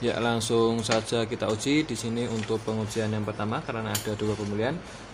Ya, langsung saja kita uji di sini untuk pengujian yang pertama karena ada dua pemulihan.